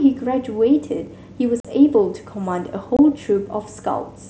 he graduated he was able to command a whole troop of scouts